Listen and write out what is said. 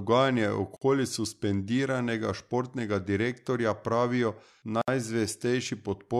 dogajanje okoli suspendiranega športnega direktorja pravijo najzvestejši